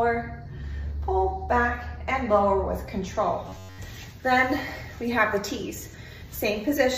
lower, pull back and lower with control. Then we have the T's. Same position,